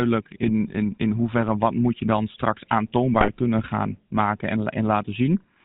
duidelijk in, in, in hoeverre wat moet je dan straks aantoonbaar kunnen gaan maken en, en laten zien.